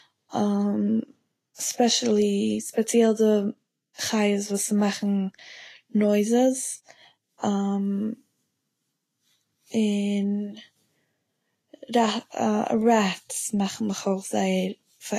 ספעשעלי, ספציעל די חיות וואס מאכן נויזעיס און ריי אה ראטס מאכן מיך אויך זייער